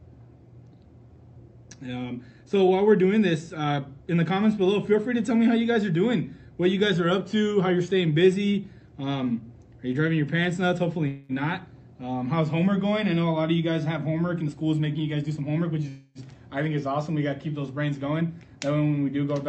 Um, so while we're doing this, uh, in the comments below, feel free to tell me how you guys are doing, what you guys are up to, how you're staying busy. Um, are you driving your parents nuts? Hopefully not. Um, how's homework going? I know a lot of you guys have homework, and the school is making you guys do some homework, which is I think it's awesome. We got to keep those brains going. That way, when we do go